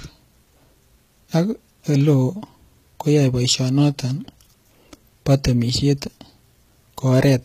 ak ole oo koyae boisionoto bo temisiet ko oret